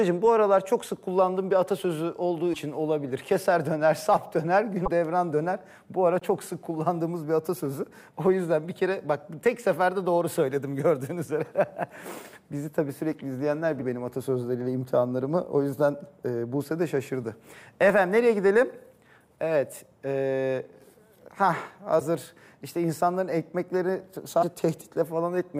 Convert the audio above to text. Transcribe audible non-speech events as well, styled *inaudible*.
Buse'cim bu aralar çok sık kullandığım bir atasözü olduğu için olabilir. Keser döner, sap döner, gün devran döner. Bu ara çok sık kullandığımız bir atasözü. O yüzden bir kere bak tek seferde doğru söyledim gördüğünüz üzere. *laughs* Bizi tabii sürekli izleyenler biliyor benim atasözleriyle imtihanlarımı. O yüzden e, Buse de şaşırdı. Efendim nereye gidelim? Evet. E, ha hazır işte insanların ekmekleri sadece tehditle falan